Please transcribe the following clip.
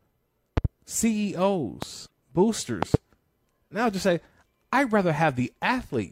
CEOs, boosters, now just say, I'd rather have the athlete